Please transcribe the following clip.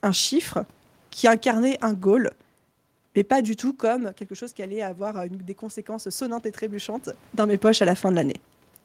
un chiffre qui incarnait un goal, mais pas du tout comme quelque chose qui allait avoir des conséquences sonnantes et trébuchantes dans mes poches à la fin de l'année.